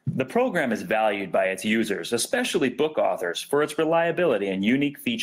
The program is valued by its users-especially book authors-for its reliability and unique